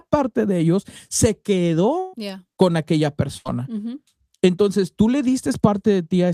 parte de ellos se quedó con aquella persona. Mm-hmm. Entonces tú le diste parte de ti a